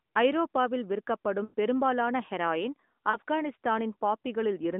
ஐரோப்பாவில் விற்கப்படும் பெரும்பாலான ஹெராயின் ஆப்கானிஸ்தானின் பாப்பிகளில்